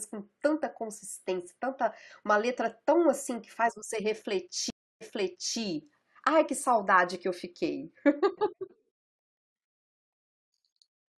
com tanta consistência, tanta, uma letra tão, assim, que faz você refletir. Ai, que saudade que eu fiquei.